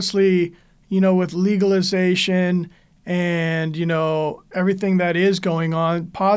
honestly you know, with legalization and, you know, everything that is going on, positive